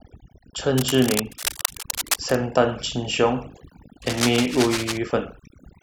Chen Zhiming SAM Tan Chin Siong and May Ooi Yu Fen